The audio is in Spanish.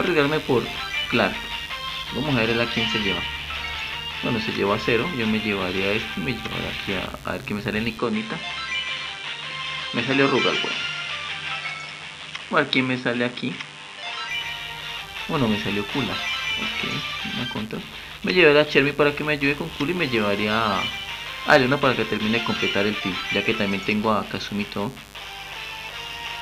a arriesgarme por Clark. Vamos a ver a quién se lleva. Bueno, se lleva a cero. Yo me llevaría a este me llevaría aquí a, a ver qué me sale en incógnita. Me salió Rugal, bueno. Bueno, quién me sale aquí. Bueno, me salió Kula. Ok, una contra me llevaré a Chermi para que me ayude con Kuli y me llevaré a, a para que termine de completar el team, ya que también tengo a Kazumi todo.